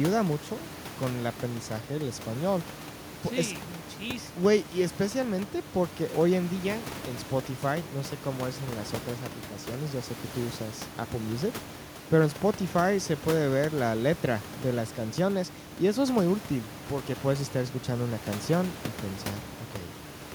ayuda mucho con el aprendizaje del español. Sí, muchísimo. Güey, y especialmente porque hoy en día en Spotify, no sé cómo es en las otras aplicaciones, yo sé que tú usas Apple Music, pero en Spotify se puede ver la letra de las canciones y eso es muy útil porque puedes estar escuchando una canción y pensar, ok,